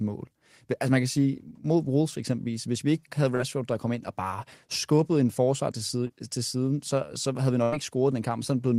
mål. Altså man kan sige, mod Wolves eksempelvis, hvis vi ikke havde Rashford, der kom ind og bare skubbede en forsvar til, side, til siden, så, så havde vi nok ikke scoret den kamp, sådan